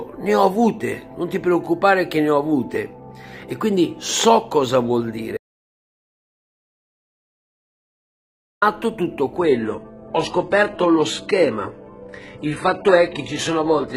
Ne ho avute, non ti preoccupare che ne ho avute. E quindi so cosa vuol dire nato tutto quello. Ho scoperto lo schema. Il fatto è che ci sono a volte